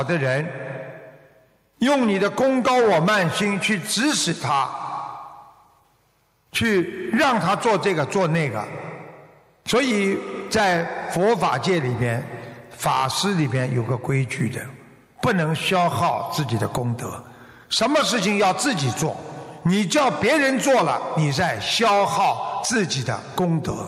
的人。用你的功高我慢心去指使他，去让他做这个做那个，所以在佛法界里边，法师里边有个规矩的，不能消耗自己的功德。什么事情要自己做，你叫别人做了，你在消耗自己的功德。